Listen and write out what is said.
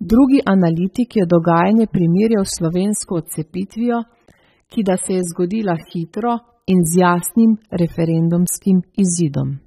Drugi analitik je dogajanje primerjal s slovensko odcepitvijo, ki da se je zgodila hitro in z jasnim referendumskim izidom.